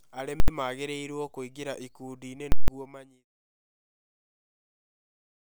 Arĩmi magĩrĩirũo kũingira ikundi-inĩ nĩguo manyitanĩre gũciarithania na kũendia nyanya